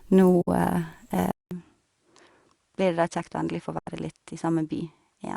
nå blir det da kjekt å endelig få være litt i samme by igjen.